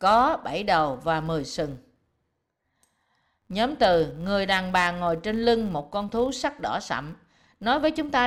Có bảy đầu và mười sừng. Nhóm từ người đàn bà ngồi trên lưng một con thú sắc đỏ sậm nói với chúng ta